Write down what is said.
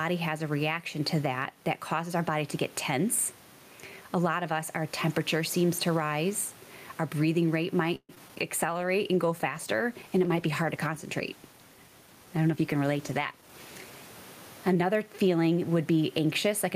has a reaction to that that causes our body to get tense. A lot of us our temperature seems to rise, our breathing rate might accelerate and go faster, and it might be hard to concentrate. I don't know if you can relate to that. Another feeling would be anxious, like